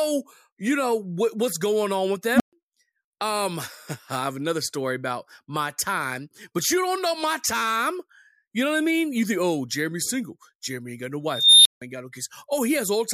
know, you know, what's going on with them. Um, I have another story about my time, but you don't know my time. You know what I mean? You think, oh, Jeremy's single. Jeremy ain't got no wife. ain't got no kids. Oh, he has all